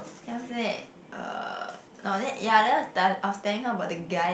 after that uh no then ya then I was tell I was telling about the guy